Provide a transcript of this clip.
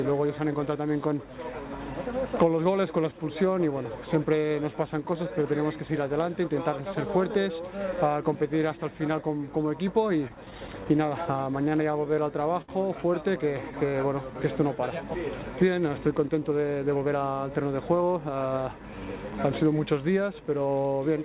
luego ellos han encontrado también con, con los goles, con la expulsión y bueno, siempre nos pasan cosas, pero tenemos que seguir adelante, intentar ser fuertes, a competir hasta el final como equipo y, nada, mañana ya volver al trabajo fuerte, que, bueno, que esto no para. Bien, estoy contento de, volver al terreno de juego. han sido muchos días, pero bien,